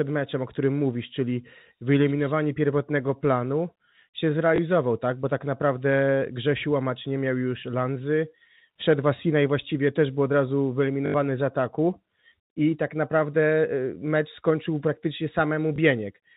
meczem, o którym mówisz, czyli wyeliminowanie pierwotnego planu, się zrealizował, tak? Bo tak naprawdę Grzesiu Łamacz nie miał już Lanzy, wszedł Wasina i właściwie też był od razu wyeliminowany z ataku i tak naprawdę e, mecz skończył praktycznie samemu Bieniek.